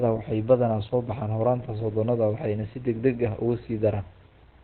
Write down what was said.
waxay badanaa soo baxaan horraanta sodonnada waxayna si degdeg ah uga sii daraan.